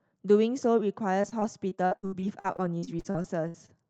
doing so requires hospital to beef up on its resources